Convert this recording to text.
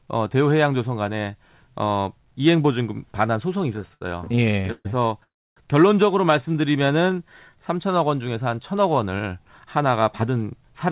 어, 대우해양조선 간에 어, 이행보증금 반환 소송이 있었어요. 예. 그래서 결론적으로 말씀드리면은 3천억 원 중에서 한 천억 원을 하나가 받은 사례가